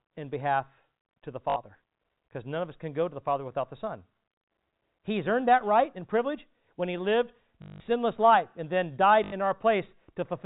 in behalf to the Father because none of us can go to the Father without the Son. He's earned that right and privilege when he lived sinless life and then died in our place to fulfill